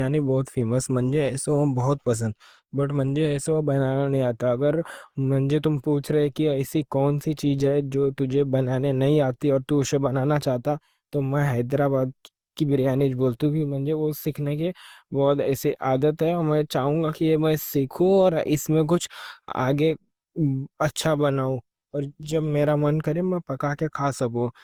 بریانی بہت فیمس۔ مانجے ایسو بہت پسند، مانجے ایسو بنانا نہیں آتا۔ اگر مانجے تم پوچھ رہے کہ ایسی کون سی چیز ہے جو تجھے بنانے نہیں آتی اور تجھے بنانا چاہتا، تو میں حیدرآباد کی بریانی بولتا ہوں۔ مانجے وہ سیکھنے کی بہت ایسو عادت ہے، اور میں چاہوں گا کہ یہ میں سیکھوں اور اس میں کچھ آگے اچھا بناؤں۔ اور جب میرا من کرے، میں پکا کے کھا سکو۔